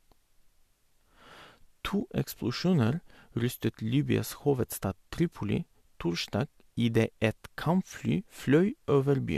To eksplosjoner rystet Libyas hovedstad Tripoli torsdag idet et kampfly fløy over